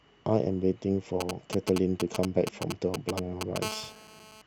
I am waiting for Caitlin to come back from Telok Blangah Rise